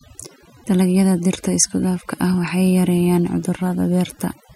Dalagyada dhirta isku-dhafka ah waxay yareeyaan cudurrada beerta.